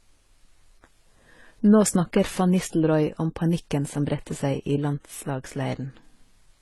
Nå snakker van Nistelrooy om panikken som bredte seg i landslagsleiren.